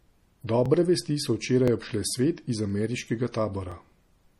Dobre vesti so včeraj obšle svet iz ameriškega tabora.